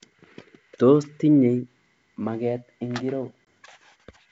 Tos tinyei maget ingiro?